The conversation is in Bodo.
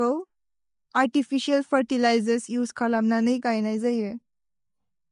को। अर्तिफिचिअल् फेर्तिलिजेर्स् उसे खलम् न न हि कय न हि जये।